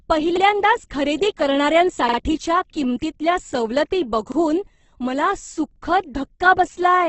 पहिल्यांदाच खरेदी करणाऱ्यांसाठीच्या किंमतीतल्या सवलती बघून मला सुखद धक्का बसलाय.